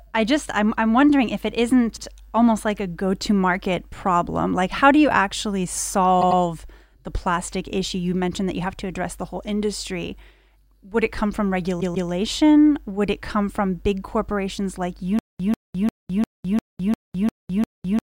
i just i'm, I'm wondering if it isn't almost like a go-to market problem like how do you actually solve the plastic issue you mentioned that you have to address the whole industry would it come from regulation? Would it come from big corporations like Unilever?